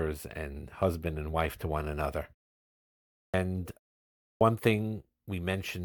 and husband and wife to one another. And one thing we mentioned